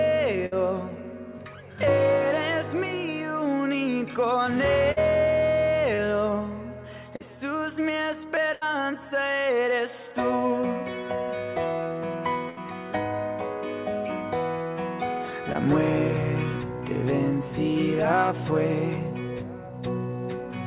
Eres mi único mi esperanza eres tú. La muerte vencida fue,